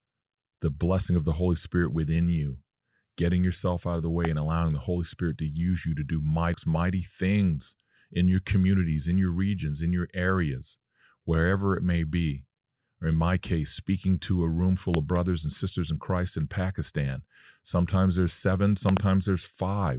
the blessing of the Holy Spirit within you, getting yourself out of the way and allowing the Holy Spirit to use you to do mighty mighty things in your communities, in your regions, in your areas, wherever it may be. Or in my case, speaking to a room full of brothers and sisters in Christ in Pakistan. Sometimes there's seven, sometimes there's five,